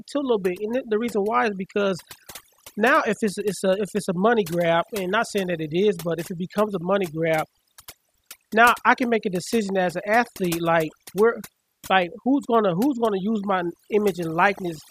to tilt a little bit. And the reason why is because now if it's it's a if it's a money grab, and not saying that it is, but if it becomes a money grab, now I can make a decision as an athlete, like we're like who's gonna who's gonna use my image and likeness